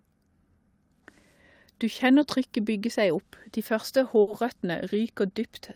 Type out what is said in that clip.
Du kjenner trykket bygge seg opp, de første hårrøttene ryker dypt